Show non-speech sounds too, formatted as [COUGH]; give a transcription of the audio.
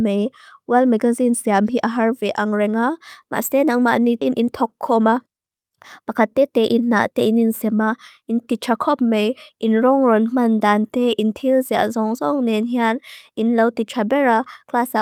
mei, Wal Magazine siam hi aharve ang renga. Ma se nang ma ni vaim in tok ko ma. [HESITATION] Pakate te in na te inin sema, in kitcha kop mei, in rong rong man dan te, in tilsia zong zong nen hian. In lau titra bera, klasa